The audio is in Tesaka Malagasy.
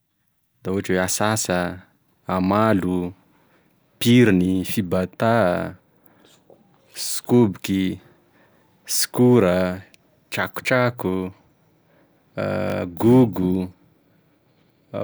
da atsatsa, amalo, piriny, fibata, sokoboky, sokora, trakotrako, gogo,